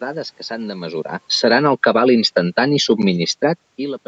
dades que s'han de mesurar seran el cabal instantani subministrat i la